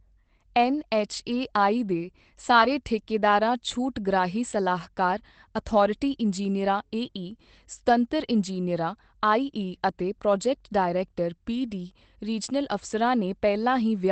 NHAI ਦੇ ਸਾਰੇ ਠੇਕੇਦਾਰਾਂ ਛੂਟਗ੍ਰਾਹੀ ਸਲਾਹਕਾਰ ਅਥਾਰਿਟੀ ਇੰਜੀਨੀਅਰਾਂ ਏਈ ਸੁਤੰਤਰ ਇੰਜੀਨੀਅਰਾਂ ਆਈਈ ਅਤੇ ਪ੍ਰੋਜੈਕਟ ਡਾਇਰੈਕਟਰ ਪੀਡੀ ਰੀਜਨਲ ਅਫਸਰਾਂ ਨੇ ਪਹਿਲਾਂ ਹੀ